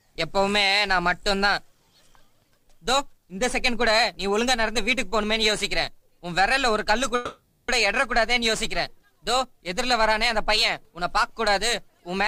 எப்பவுமே நான் மட்டும்தான் தோ இந்த செகண்ட் கூட நீ ஒழுங்கா நடந்து வீட்டுக்கு போகணுமேனு யோசிக்கிறேன் உன் விரல்ல ஒரு கல்லு கூட எடக்கூடாதேன்னு யோசிக்கிறேன் தோ எதிரில் வரானே அந்த பையன் உன்னை பார்க்கக்கூடாது உன்